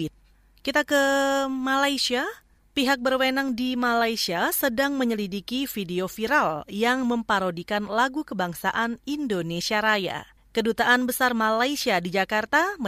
Kita ke Malaysia. Pihak berwenang di Malaysia sedang menyelidiki video viral yang memparodikan lagu kebangsaan Indonesia Raya. Kedutaan Besar Malaysia di Jakarta